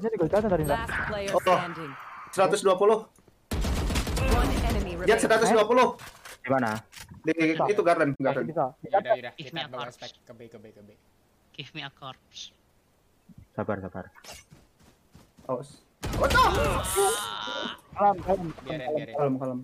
juga jatuh tadi nggak? Oh, 120. Jet 120. Di mana? Di itu garden, eh, garden. Bisa. ada. yaudah. Kita bawa spek ke B, ke B, ke B. Give me a corpse. Sabar, sabar. Awas. Oh, no! Kalem, kalem. Kalem,